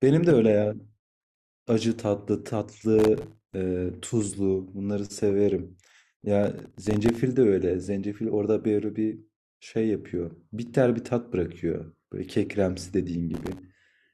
Benim de öyle ya. Acı tatlı, tatlı, e, tuzlu bunları severim. Ya zencefil de öyle. Zencefil orada böyle bir şey yapıyor. Bitter bir tat bırakıyor. Böyle kekremsi dediğin gibi.